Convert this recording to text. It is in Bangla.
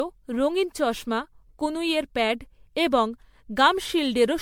রঙিন চশমা, কনুইয়ের প্যাড এবং গাম শিল্ডেরও